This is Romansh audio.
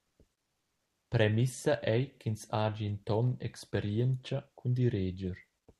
Premissa ei ch’ins hagi in ton experientscha cun direger.